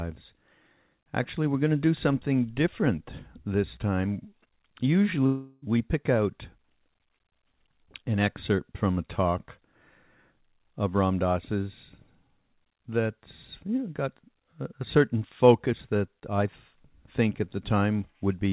Actually, we're going to do something different this time. Usually, we pick out an excerpt from a talk of Ram Dass's that's you know got a certain focus that I th- think at the time would be